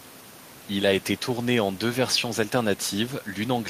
Il a été tourné en deux versions alternatives, l'une